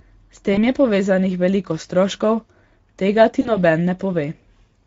S tem je povezanih veliko stroškov, tega ti noben ne pove.